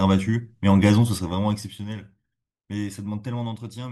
battue. Mais en gazon, ce serait vraiment exceptionnel. Mais ça demande tellement d'entretien,